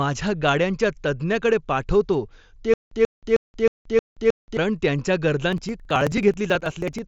माझ्या गाड्यांच्या तज्ज्ञाकडे पाठवतो तेव्हा कारण त्यांच्या गरजांची काळजी घेतली जात असल्याची